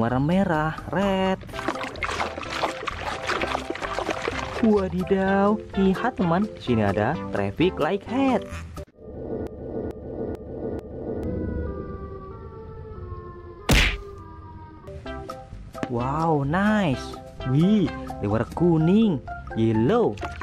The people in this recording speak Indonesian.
warna merah, red. Wadidaw, lihat teman, sini ada traffic light head. Wow, nice. Wih, di warna kuning, yellow.